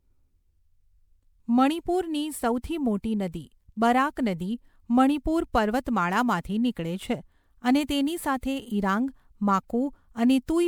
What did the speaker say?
મણિપુરની સૌથી મોટી નદી, બરાક નદી મણિપુર પર્વતમાળામાંથી નીકળે છે અને તેની સાથે ઈરાંગ, માકુ અને